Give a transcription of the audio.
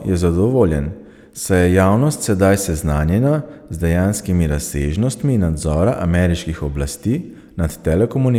je zadovoljen, saj je javnost sedaj seznanjena z dejanskimi razsežnostmi nadzora ameriških oblasti nad